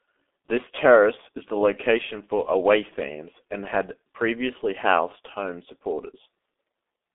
This terrace is the location for away fans and had previously housed home supporters.